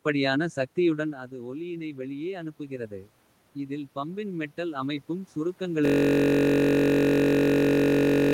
அதிகப்படியான சக்தியுடன். அது ஒலியினை வெளியே அனுப்புகிறது இதில் பம்பின் மெட்டல். அமைப்பும் சுருக்கங்களை